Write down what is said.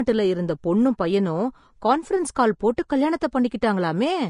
இருந்த பொண்ணும் பையனும் கான்ஃபரன்ஸ் கால் போட்டு கல்யாணத்த பண்ணிக்கிட்டாங்களாமே...